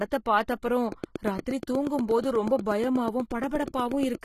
படத்தை பார்த்தப்புறம், ராத்திரி தூங்கும்போது ரொம்ப பயமாவும் படபடப்பாவும் இருக்கு.